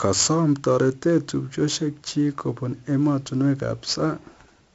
Kosom taretet tupchosiek chik kopun emostunwek ap sang